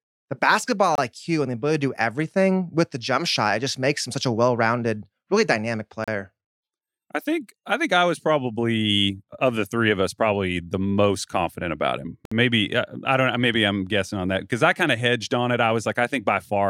the basketball IQ and the ability to do everything with the jump shot. It just makes him such a well-rounded, really dynamic player. I think I think I was probably of the three of us probably the most confident about him. Maybe uh, I don't maybe I'm guessing on that because I kind of hedged on it. I was like I think by far